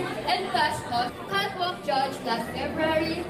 and past cosplay catwalk judge last February,